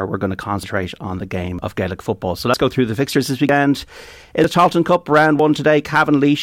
we're going to concentrate on the game of Gaelic football. So let's go through the fixtures this weekend. In the Tailteann Cup, round one today, Cavan Laois